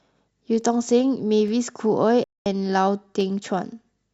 Eu Tong Sen Mavis Khoo Oei and Lau Teng Chuan